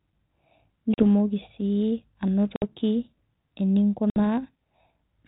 nitumoki si atumoki enikunaa